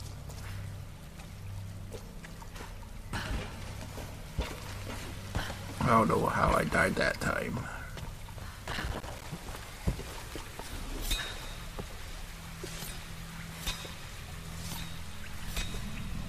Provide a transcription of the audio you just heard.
I don't know how I died that time.